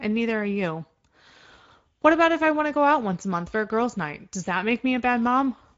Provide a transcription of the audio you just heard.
and neither are you. What about if I want to go out once a month for a girls' night? Does that make me a bad mom?